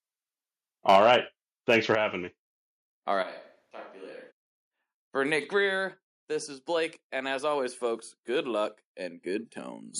All right. Thanks for having me. All right. Talk to you later. For Nick Greer, this is Blake, and as always, folks, good luck and good tones.